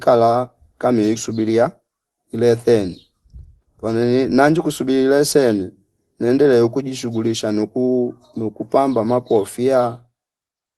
nikala kami kusumbilia ilefen panoni nanju kusubilile leseni nendele kujishughulisha noku nuku pamba makofia